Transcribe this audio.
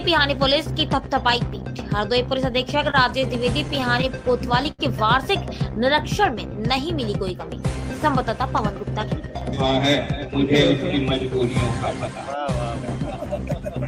Pihani police की थपथपाई पीठ Hardoi police अधीक्षक राजेश द्विवेदी पिहानी कोतवाली के वार्षिक निरीक्षण में नहीं मिली कोई कमी संवाददाता पवन गुप्ता की मजबूरियों का पता